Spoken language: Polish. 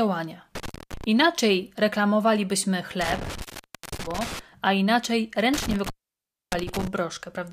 działania. Inaczej reklamowalibyśmy chleb a inaczej ręcznie broszkę, prawda?